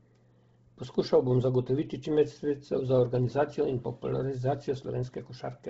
Poskušal bom zagotoviti čim več sredstev za organizacijo in popularizacijo slovenske košarke.